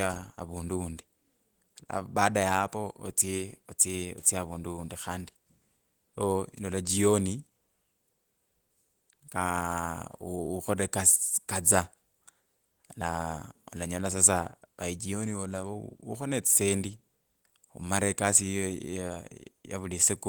avuy undi alafu baada ya apo atsye otsye otsye avundu undy khandi so ilola jioni ka ukholire tsikasi kadhaa na olanyola sasa by jioni alava u ukho ne tsisendi ungalire kasi yiyo ya vulisiku